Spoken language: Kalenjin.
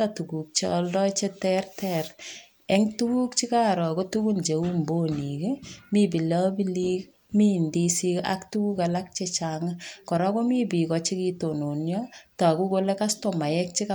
tuguk che aldoi che terter, eng tuguk chekaro ko tugun cheu mbonik, mi pilopilik, mi ndisik ak tuguk alak chechang, kora komi biiko chi kitononio toku kole kastomaek che